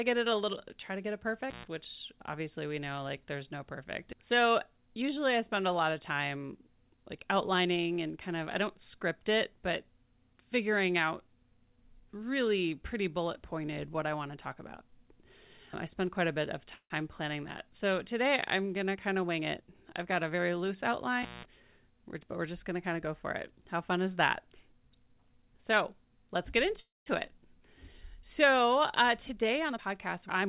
get it a little try to get it perfect which obviously we know like there's no perfect so usually i spend a lot of time like outlining and kind of i don't script it but figuring out really pretty bullet pointed what i want to talk about i spend quite a bit of time planning that so today i'm gonna kind of wing it i've got a very loose outline but we're just gonna kind of go for it how fun is that so let's get into it so, uh, today on the podcast, I'm